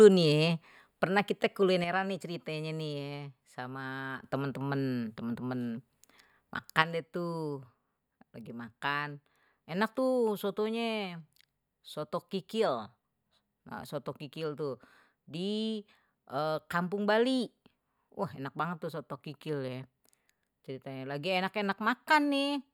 nih pernah kita kulineran nih ceritanye nih ye sama temen temen temen temen, makan deh tu lagi makan enak tuh sotonye soto kikil, soto kikil tuh di kampung bali wah enak banget tu soto kikil, ceritanye. lagi enak enak makan nih,